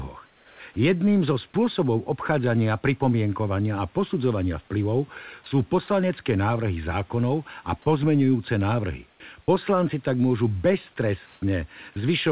Jedným zo spôsobov obchádzania, pripomienkovania a posudzovania vplyvov sú poslanecké návrhy zákonov a pozmenujúce návrhy. Poslanci tak môžu beztrestne zvyšovať